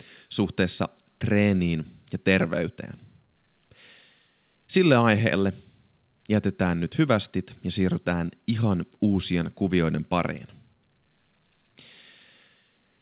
suhteessa treeniin ja terveyteen. Sille aiheelle jätetään nyt hyvästit ja siirrytään ihan uusien kuvioiden pariin